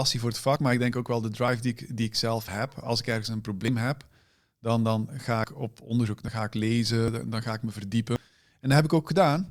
passie voor het vak, maar ik denk ook wel de drive die ik, die ik zelf heb. Als ik ergens een probleem heb, dan, dan ga ik op onderzoek, dan ga ik lezen, dan, dan ga ik me verdiepen. En dat heb ik ook gedaan.